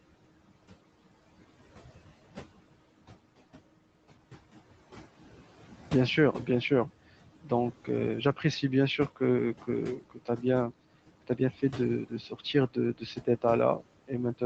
Bien sûr, bien sûr. Donc, euh, j'apprécie bien sûr que, que, que tu as bien, que t'as bien fait de, de sortir de, de cet état-là. Et maintenant,